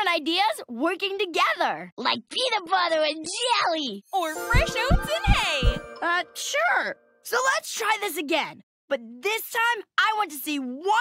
ideas working together, like peanut butter and jelly. Or fresh oats and hay. Uh, sure. So let's try this again. But this time, I want to see one